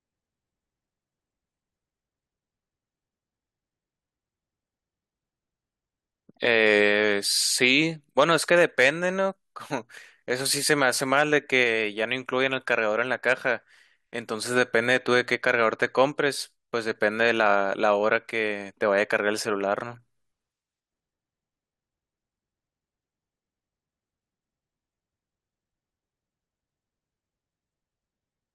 Eh, sí, bueno, es que depende, ¿no? Como- Eso sí se me hace mal de que ya no incluyen el cargador en la caja. Entonces depende de tú de qué cargador te compres, pues depende de la, la hora que te vaya a cargar el celular, ¿no?